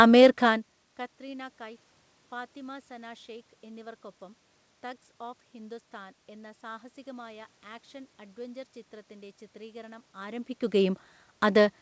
ആമിർ ഖാൻ, കത്രീന കൈഫ്, ഫാത്തിമ സന ഷെയ്ഖ് എന്നിവർക്കൊപ്പം തഗ്സ് ഓഫ് ഹിന്ദോസ്ഥാൻ എന്ന സാഹസികമായ ആക്ഷൻ അഡ്വഞ്ചർ ചിത്രത്തിൻ്റെ ചിത്രീകരണം ആരംഭിക്കുകയും അത്